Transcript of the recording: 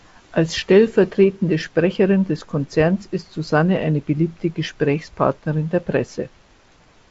Als stellvertretende Sprecherin des Konzerns ist Susanne eine beliebte Gesprächspartnerin der Presse.